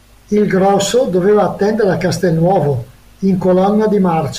Il grosso doveva attendere a Castelnuovo, in colonna di marcia.